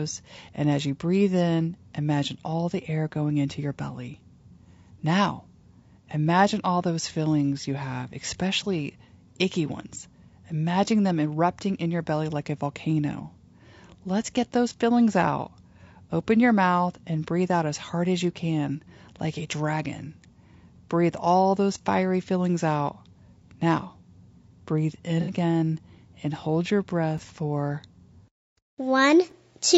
and as you breathe in, imagine all the air going into your belly. Now, imagine all those feelings you have, especially icky ones. Imagine them erupting in your belly like a volcano. Let's get those feelings out. Open your mouth and breathe out as hard as you can, like a dragon. Breathe all those fiery feelings out. Now, breathe in again and hold your breath for one,